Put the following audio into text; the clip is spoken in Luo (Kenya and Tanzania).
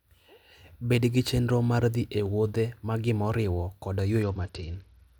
Bed gi chenro mar dhi e wuodhe magi moriwo koda yueyo matin.